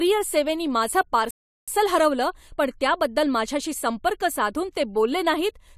courier सेवेनी माझं parcel हरवलं पण त्याबद्दल माझ्याशी संपर्क साधून ते बोलले नाहीत